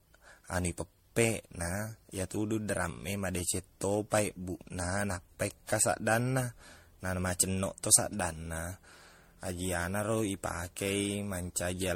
anu ipeppeq na iyatu udu drum e madeceng topa ebbuqna nappai ka saddanna na macinnoq to saddanna ajianaro ipake i mancaji